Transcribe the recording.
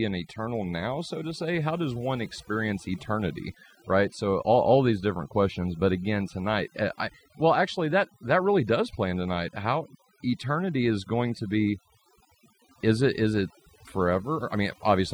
an eternal now, so to say? How does one experience eternity, right? So all all these different questions. But again, tonight, eh, I well actually that that really does play in tonight. How eternity is going to be? Is it is it forever? I mean, obviously